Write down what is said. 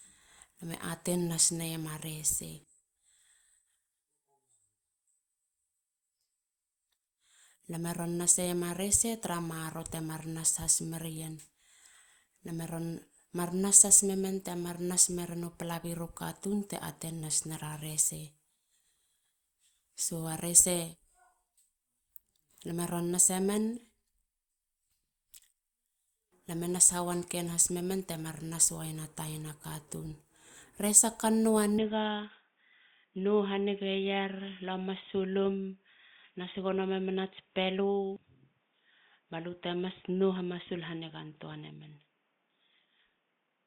lam e atein nas neyema rese. Lame ron naseiiema rese tara maroro temar nas has merien. lam e ron mar nas has memen te mar nas meren u palabiru katun te atein nas nera rese. So. a rese. lam e ron nas ha wanjken hase men temar nas waiena tabina katun. Rese a kannou a niga. nou hanigeier lo masulum. nas gono memena ats pelu balute mas nou ha masul na nigantua memen